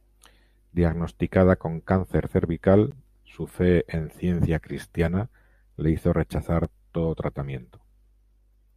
Diagnosticada con cáncer cervical, su fe en Ciencia Cristiana le hizo rechazar todo tratamiento.